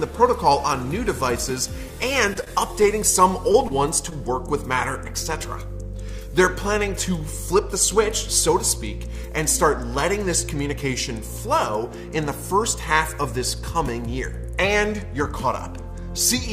the protocol on new devices and updating some old ones to work with Matter, etc. They're planning to flip the switch, so to speak, and start letting this communication flow in the first half of this coming year. And you're caught up. CES